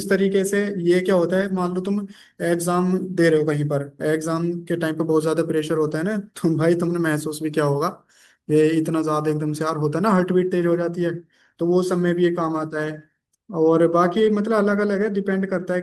तरीके से ये क्या होता है मान लो तुम एग्जाम दे रहे हो कहीं पर एग्जाम के टाइम पे बहुत ज्यादा प्रेशर होता है ना तुम भाई तुमने महसूस भी किया होगा ये इतना ज्यादा एकदम से यार होता है ना हार्ट बीट तेज हो जाती है तो वो सब में भी ये काम आता है और बाकी मतलब अलग अलग है डिपेंड करता है